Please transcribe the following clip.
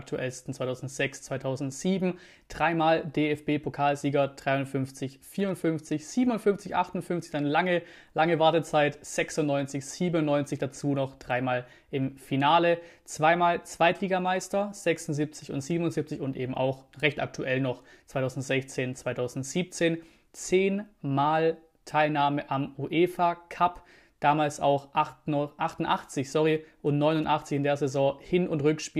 aktuellsten 2006, 2007. Dreimal DFB-Pokalsieger, 53, 54, 57, 58, dann lange, lange Wartezeit, 96, 97, dazu noch dreimal im Finale. Zweimal Zweitligameister, 76 und 77 und eben auch recht aktuell noch 2016, 2017. Zehnmal Teilnahme am UEFA Cup, damals auch 88 sorry, und 89 in der Saison Hin- und Rückspiel